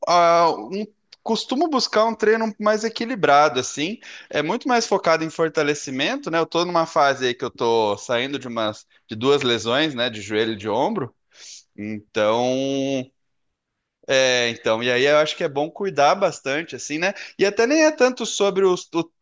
ah, um- costumo buscar um treino mais equilibrado, assim. É muito mais focado em fortalecimento, né? Eu tô numa fase aí que eu tô saindo de umas, de duas lesões, né? De joelho e de ombro. Então, é, então, e aí eu acho que é bom cuidar bastante, assim, né? E até nem é tanto sobre os- o,